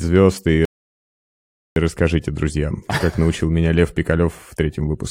звезд и расскажите друзьям, как научил меня Лев Пикалев в третьем выпуске.